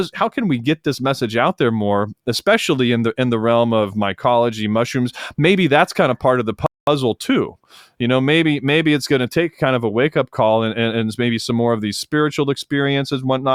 is how can we get this message out there more especially in the in the realm of mycology mushrooms maybe that's kind of part of the puzzle too you know maybe maybe it's going to take kind of a wake up call and, and, and maybe some more of these spiritual experiences whatnot